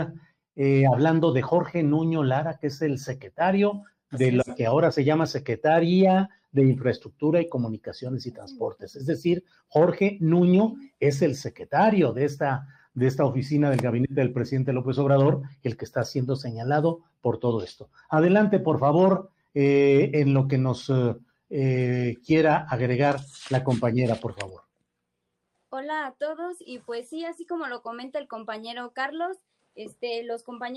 eh, hablando de Jorge Nuño Lara, que es el secretario de lo que ahora se llama Secretaría de Infraestructura y Comunicaciones y Transportes. Es decir, Jorge Nuño es el secretario de esta, de esta oficina del gabinete del presidente López Obrador, el que está siendo señalado por todo esto. Adelante, por favor, eh, en lo que nos quiera agregar la compañera, por favor. Hola a todos y pues sí, así como lo comenta el compañero Carlos, este, los compañeros